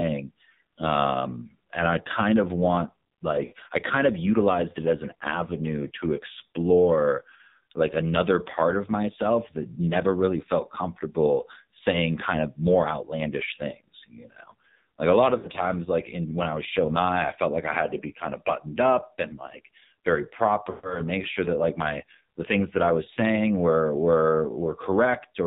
saying, um, and I kind of want like I kind of utilized it as an avenue to explore like another part of myself that never really felt comfortable saying kind of more outlandish things, you know. Like a lot of times, like in when I was Shill Nye, I felt like I had to be kind of buttoned up and like very proper and make sure that like my the things that I was saying were were were correct